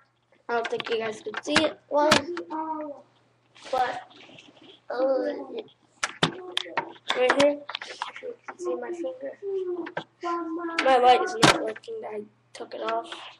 I don't think you guys can see it well, but uh, right here, you can see my finger. My light is not working. I took it off.